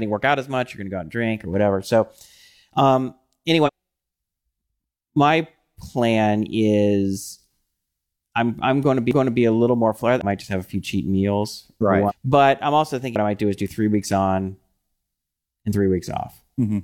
gonna work out as much. You're gonna go out and drink or whatever. So, um, anyway, my plan is I'm I'm going to be a little more flair. I'm might just have a few cheat meals for right. But I'm also thinking what I might do is do three weeks on and three weeks off. Mm-hmm.